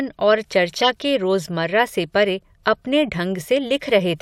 और चर्चा के रोज़मर्रा से परे, अपने ढंग से लिख रहे